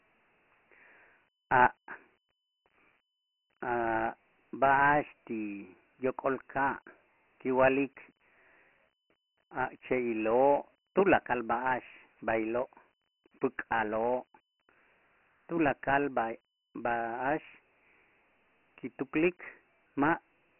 A' a b'a'ax ti yok'olka' kiwa'lik a' che'iloo' tulakal b'a'ax, b'aylo' päk'aloo' tulakal b'a- b'a'ax kituklik ma'